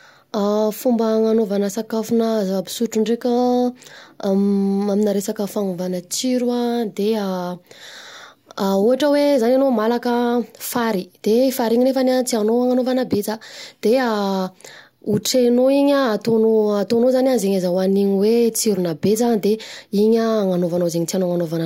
Fomba agnanaovana sakafo na zava-pisotro ndreka an, aminà resaka fanovana tsiro an, de an ohatra hoe zany anao malaka fary, de fary iny anefany tianao agnanaovana betsa de an otrehanao iny an, ataonao, ataonao zany an zegny azahoan'iny tsirona betsa de iny hagnaovanao zegny tianao hagnanaovana